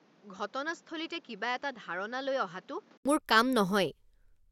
ঘটনাস্থলীতে কিবা এটা ধাৰণা লৈ অহাটো মোৰ কাম নহয়।